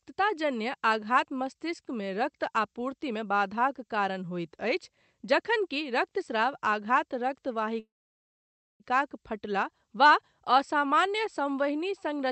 अरक्तताजन्य आघात मस्तिष्कमे रक्त आपूर्तिमे बाधाक कारण होइत अछि, जखन कि रक्तस्राव आघात रक्त वाहिकाक फटला वा असामान्य सँवहनी